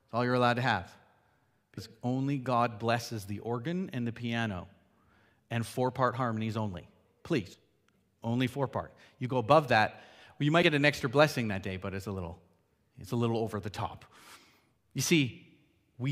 all you're allowed to have. Because only God blesses the organ and the piano and four part harmonies only. Please. Only four part. You go above that, well, you might get an extra blessing that day, but it's a little, it's a little over the top. You see, we